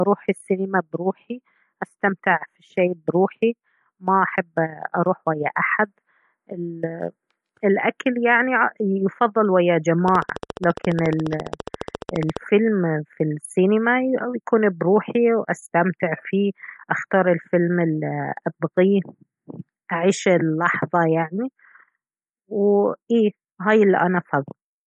أروح السينما بروحي أستمتع في الشي بروحي ما أحب أروح ويا أحد الأكل يعني يفضل ويا جماعة لكن الفيلم في السينما يكون بروحي وأستمتع فيه أختار الفيلم الي أبغيه أعيش اللحظة يعني وإي هاي الي أنا افضله